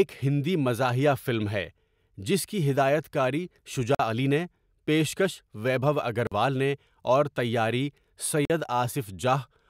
ہندی مزاحیہ فلم ہے جس کی ہدایت کاری شجاع علی نے، پیشکش ویبھو اگروال نے اور تیاری سید آصف جاہ